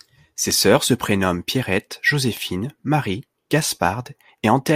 Ses sœurs se prénomment Pierrette, Joséphine, Marie, Gasparde et